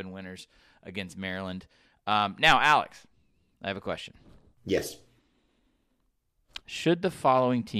winners against Maryland. Um, now, Alex, I have a question. Yes. Should the following